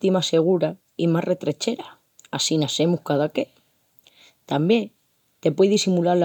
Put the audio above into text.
más segura i más retrechera, assina semus, cadacé! Tamién te puei desimulal las